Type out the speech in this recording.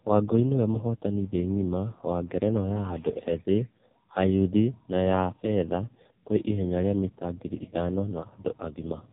Wangui niwe muhotani thĩ ngima wa ngerenwa ya andũ ethĩ , ya ayuthi na ya fedha kwe ihenya ria mita ngiri ithano ya andũ agima....